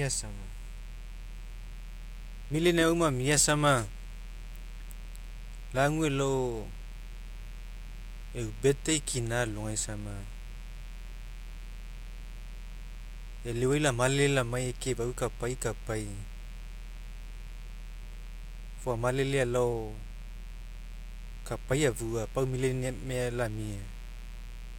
au mamia sama lagu elao e'u birthday kina aisama e'eleuai lamalele lamai ekefa'au kapai kapai fou amalele alao kapi afuga, pau millionaire lamia